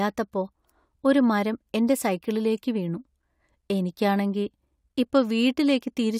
ഇല്ലാത്തപ്പോ ഒരു മരം എന്‍റെ സൈക്കിളിലേക്കു വീണു. എനിക്കാണെങ്കി, ഇപ്പോ വീട്ടിലേക്ക്